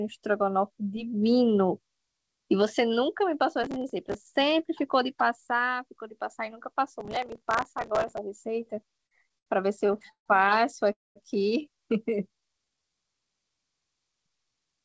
um estrogonofe divino. E você nunca me passou essa receita. Sempre ficou de passar, ficou de passar e nunca passou. Mulher, me passa agora essa receita pra ver se eu faço aqui.